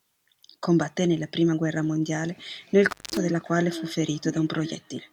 Combatté nella Prima Guerra Mondiale, nel della quale fu ferito da un proiettile.